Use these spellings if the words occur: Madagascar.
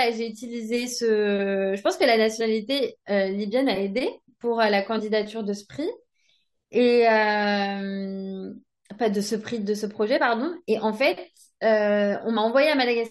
j'ai utilisé ce. Je pense que la nationalité euh, libyenne a aidé pour euh, la candidature de ce prix et euh, pas de ce prix, de ce projet, pardon. Et en fait, euh, on m'a envoyée à Madagascar